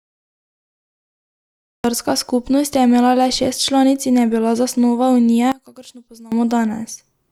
gospodarska skupnost je imela le šest članic in je bila zasnova Unije, kakršno poznamo danes.